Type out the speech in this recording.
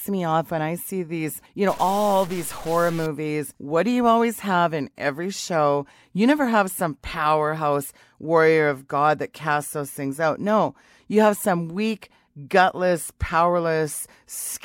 me off when I see these, you know, all these horror movies. What do you always have in every show? You never have some powerhouse warrior of God that casts those things out. No, you have some weak gutless, powerless, scared